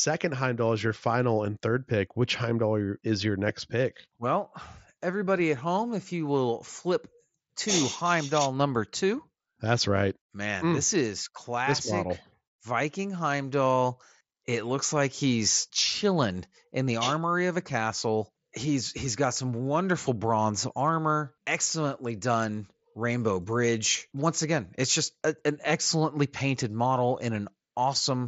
second Heimdall as your final and third pick. Which Heimdall is your next pick? Well, everybody at home, if you will flip to Heimdall number two. That's right. Man, mm. this is classic this Viking Heimdall. It looks like he's chilling in the armory of a castle. He's he's got some wonderful bronze armor, excellently done rainbow bridge. Once again, it's just a, an excellently painted model in an awesome,